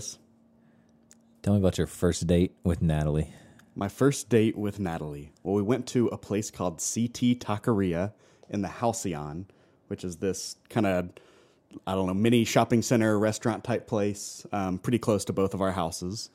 Tell me about your first date with Natalie. My first date with Natalie. Well, we went to a place called CT Taqueria in the Halcyon, which is this kind of, I don't know, mini shopping center, restaurant type place, um, pretty close to both of our houses.